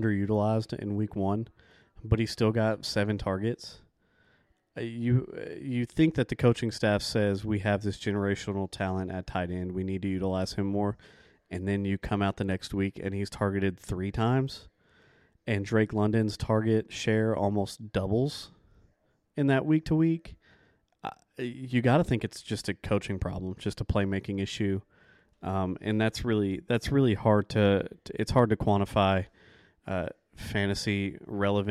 underutilized in week one, but he still got seven targets. Uh, you uh, you think that the coaching staff says we have this generational talent at tight end, we need to utilize him more, and then you come out the next week and he's targeted three times, and Drake London's target share almost doubles in that week to week. Uh, you got to think it's just a coaching problem, just a playmaking issue um, and that's really that's really hard to. It's hard to quantify uh, fantasy relevance